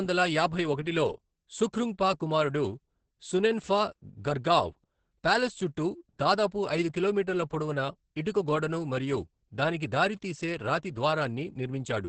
వందల యాభై ఒకటిలో సుఖ్రుంగ్ఫా కుమారుడు సునెన్ఫా గర్గావ్ ప్యాలెస్ చుట్టూ దాదాపు ఐదు కిలోమీటర్ల పొడవున ఇటుక గోడను మరియు దానికి దారితీసే రాతి ద్వారాన్ని నిర్మించాడు.